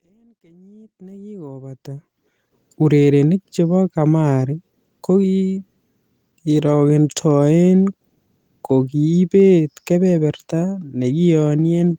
En kenyit ne kigobata, urerenik chebo kamari kokigirekoden kokiibet kebeberta ne kiyonien